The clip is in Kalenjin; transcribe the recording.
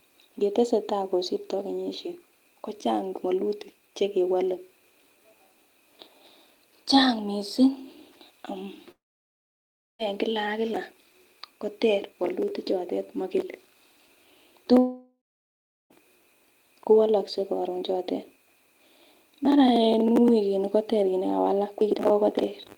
ngetesetai kosirto kenyisiek kochang wolutik chekewole chang missing en kila akila koterter wolutichotet mokele tukuk kowolokse karon chotet mara en wikini koter kit nekawalak, wikit ingo koter